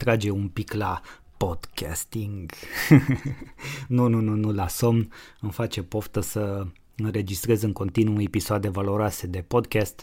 trage un pic la podcasting. nu, nu, nu, nu, la somn îmi face poftă să înregistrez în continuu episoade valoroase de podcast